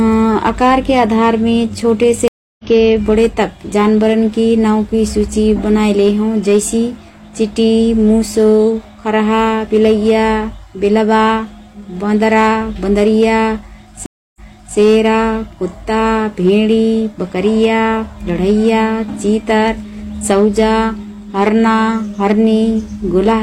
अहँ आकारके आधारमे छोटेसेलैके बडेतक जानबरकी नावँकी सूची बनाएँ लेहओँ । जैसि: चिटी, मुसो, खरहा, बिलैया, बिलबा, बँदरा, बँदरिया, सेरा, कुत्ता, भेंडी, बकरिया, डडैया, चितर, सौजा, हर्ना, हर्नी, गुलहा,